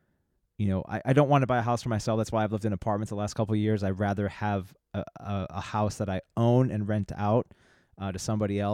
you know I, I don't want to buy a house for myself that's why i've lived in apartments the last couple years i'd rather have a, a, a, house that i own and rent out uh, to somebody